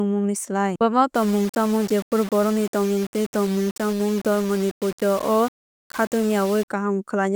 phwrwngmungni slai. Kwbangma tongmung chamung jephru borokni tongmung tei tongmung chamung dhormoni poito o khatungyawi kaham khlainani